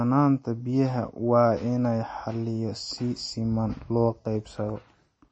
qeybsanaanta biyaha waa in la xaliyo si siman loo qeybsado.